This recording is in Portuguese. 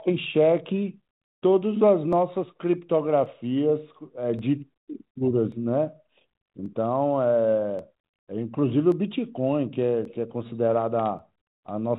em xeque todas as nossas criptografias é, de seguras, né? Então, é, é, inclusive o Bitcoin, que é, que é considerada a nossa